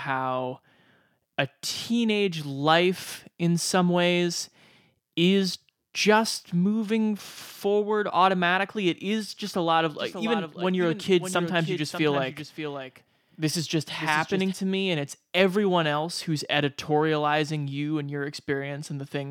how a teenage life in some ways is just moving forward automatically. It is just a lot of like even when you're a kid, sometimes you just feel like this is just happening to me and it's everyone else who's editorializing you and your experience and the things